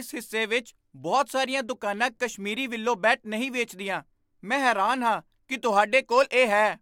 ਇਸ ਹਿੱਸੇ ਵਿੱਚ ਬਹੁਤ ਸਾਰੀਆਂ ਦੁਕਾਨਾਂ ਕਸ਼ਮੀਰੀ ਵਿਲੋ ਬੈਟ ਨਹੀਂ ਵੇਚਦੀਆਂ। ਮੈਂ ਹੈਰਾਨ ਹਾਂ ਕਿ ਤੁਹਾਡੇ ਕੋਲ ਇਹ ਹੈ।